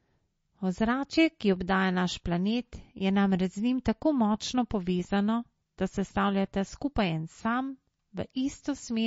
Ozračje, ki obdaja naš planet, je namreč z njim tako močno povezano, da sestavljata skupaj en sam, v isto smer